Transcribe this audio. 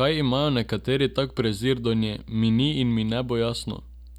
imajo nekateri tak prezir do nje, mi ni in mi ne bo jasno.